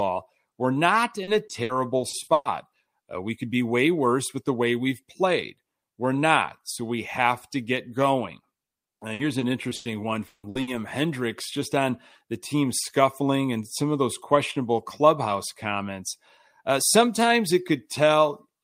We're not in a terrible spot. Uh, we could be way worse with the way we've played. We're not. So we have to get going. Uh, here's an interesting one Liam Hendriks just on the team scuffling and some of those questionable clubhouse comments. Uh, sometimes it could tell